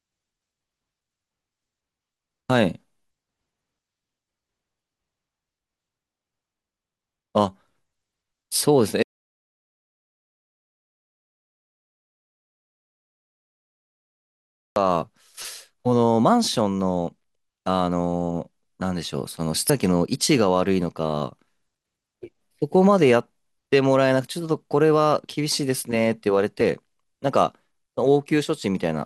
はい。あ、そうですね。か、このマンションの、あの、なんでしょう、その室外機の位置が悪いのか、そこまでやってもらえなく、ちょっとこれは厳しいですねって言われて、なんか、応急処置みたいな、